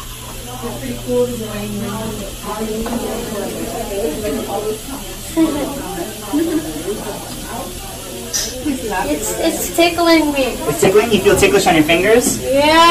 pretty cool design. it's it's tickling me. It's tickling? You feel ticklish on your fingers? Yeah.